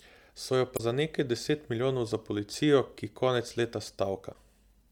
So jo pa za nekaj deset milijonov za policijo, ki konec leta stavka.